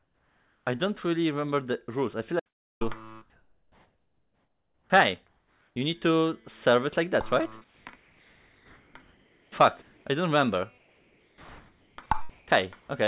I don't really remember the rules. I feel to... Hey! You need to serve it like that, right? Fuck, I don't remember. Hey, okay.